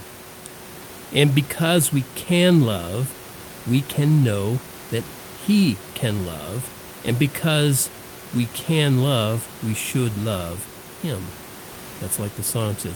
And because we can love, we can know that He can love. And because we can love, we should love Him. That's like the song says